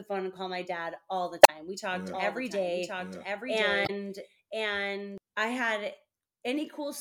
phone and call my dad all the time. We talked yeah. every day and I had any cool